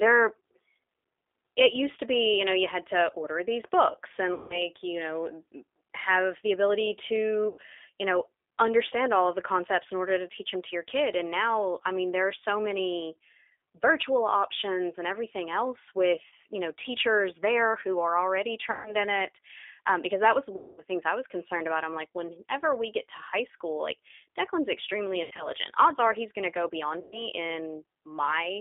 there it used to be, you know, you had to order these books and like, you know, have the ability to, you know, understand all of the concepts in order to teach them to your kid. And now, I mean, there are so many virtual options and everything else with you know teachers there who are already trained in it um, because that was one things i was concerned about i'm like whenever we get to high school like declan's extremely intelligent odds are he's going to go beyond in my